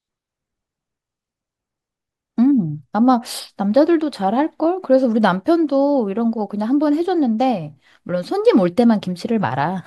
음, 아마 남자들도 잘 할걸? 그래서 우리 남편도 이런 거 그냥 한번 해줬는데, 물론 손님 올 때만 김치를 말아.